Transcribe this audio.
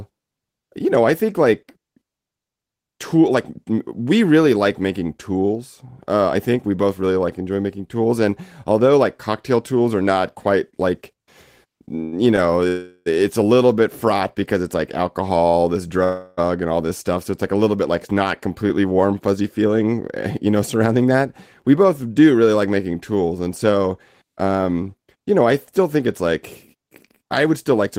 you know, I think, like, tool like we really like making tools uh, i think we both really like enjoy making tools and although like cocktail tools are not quite like you know it's a little bit fraught because it's like alcohol this drug and all this stuff so it's like a little bit like not completely warm fuzzy feeling eh, you know surrounding that we both do really like making tools and so um you know i still think it's like I would still like to